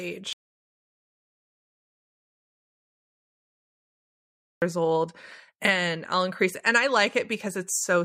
age years old. And I'll increase it. And I like it because it's so